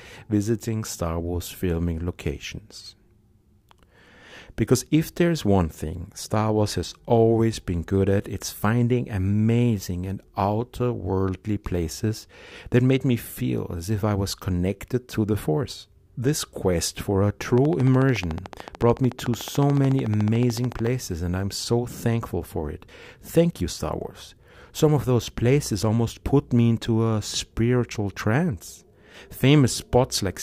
visiting Star Wars filming locations. Because if there's one thing Star Wars has always been good at, it's finding amazing and outerworldly places that made me feel as if I was connected to the Force. This quest for a true immersion brought me to so many amazing places, and I'm so thankful for it. Thank you, Star Wars. Some of those places almost put me into a spiritual trance. Famous spots like